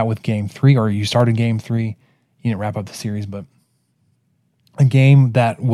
with game three, or you started game three. You didn't wrap up the series, but a game that